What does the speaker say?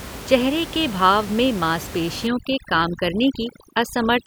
चेहरे के भाव में माँसपेशियोँ के काम करने की असमर्थता